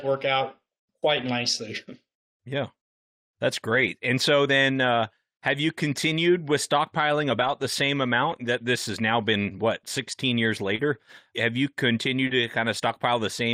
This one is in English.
work out quite nicely. yeah. That's great. And so then uh, have you continued with stockpiling about the same amount that this has now been what 16 years later? Have you continued to kind of stockpile the same